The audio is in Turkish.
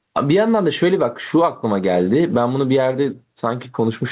Bir yandan da şöyle bak şu aklıma geldi. Ben bunu bir yerde sanki konuşmuştum.